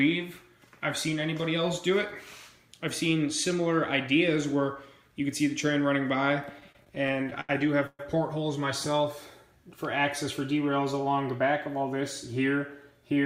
believe I've seen anybody else do it. I've seen similar ideas where you can see the train running by, and I do have portholes myself for access for derails along the back of all this, here, here,